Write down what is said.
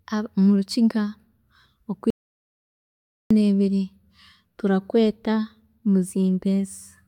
murukiga nebiri turakweta muzimba ensi.